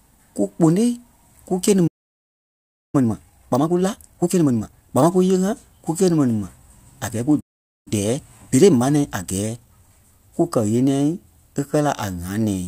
kúkponôi ku gîe ni mɛni ma. Kpaa máŋ kú lá ku gîe ní mɛnii ma. Kpaa máŋ ku nyêei-ŋa kú gîe ni mɛnii ma a gɛɛ ku dɛɛ berei maa nɛ̃ɛ a gɛɛ kúkɛ ɣeniɛi é kɛ́ la a ŋ̀aa nɛ̃ɛ.